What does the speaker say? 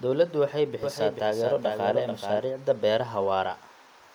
Dawladdu waxay bixisaa taageero dhaqaale mashaariicda beeraha waara.